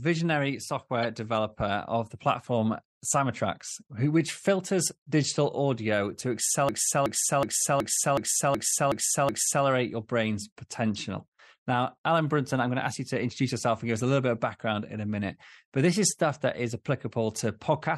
visionary software developer of the platform Cymatrax, which filters digital audio to accelerate your brain's potential. Now, Alan Brunton, I'm going to ask you to introduce yourself and give us a little bit of background in a minute. But this is stuff that is applicable to podcasts